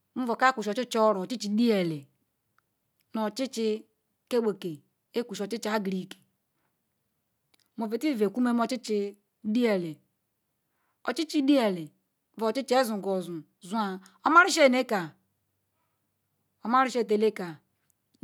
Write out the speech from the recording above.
nvukaokusi ochichi oro ochichi diali nu ochichi ke gbekee kevekusi ochichi agni rie nmeveterbe kumenme ke ochichi diali ochichi diali bu ochichi vezuguozu zua, omarusia nyekur omarusitor elekayi.